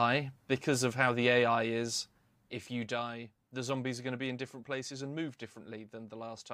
lie because of how the AI is. If you die, the zombies are going to be in different places and move differently than the last